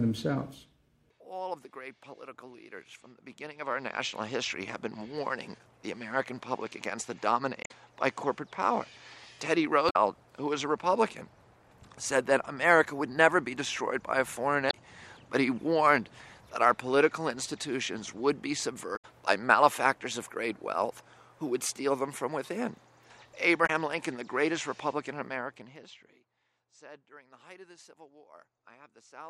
themselves. All of the great political leaders from the beginning of our national history have been warning the American public against the domination by corporate power. Teddy Roosevelt, who was a Republican, said that America would never be destroyed by a foreign but he warned that our political institutions would be subverted by malefactors of great wealth who would steal them from within. Abraham Lincoln, the greatest Republican in American history, said during the height of the Civil War, I have the South